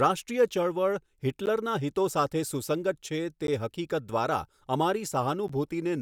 રાષ્ટ્રીય ચળવળ હિટલરના હિતો સાથે સુસંગત છે તે હકીકત દ્વારા અમારી સહાનુભૂતિને